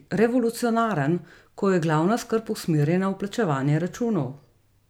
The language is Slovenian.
revolucionaren, ko je glavna skrb usmerjena v plačevanje računov?